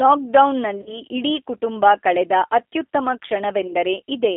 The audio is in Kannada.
ಲಾಕ್‌ಡೌನ್‌ನಲ್ಲಿ ಇಡೀ ಕುಟುಂಬ ಕಳೆದ ಅತ್ಯುತ್ತಮ ಕ್ಷಣವೆಂದರೆ ಇದೇ.